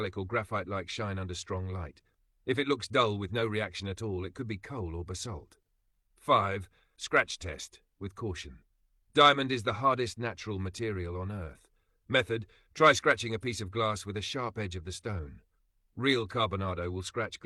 or graphite-like shine under strong light. If it looks dull with no reaction at all, it could be coal or basalt. 5. Scratch test, with caution. Diamond is the hardest natural material on Earth. Method, try scratching a piece of glass with a sharp edge of the stone. Real carbonado will scratch